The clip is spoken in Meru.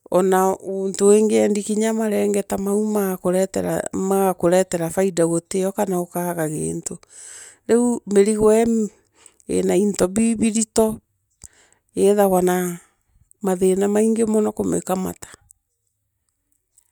ona tungiendia marege ta mau maakuretera faida gutio kana ukaaga gintu. Riumirigo ee into bibirito. ithagwa na mathira maingi mono kumikamata.